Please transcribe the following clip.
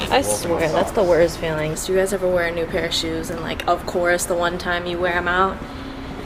I swear, that's the worst feelings. Do you guys ever wear a new pair of shoes and, like, of course, the one time you wear them out,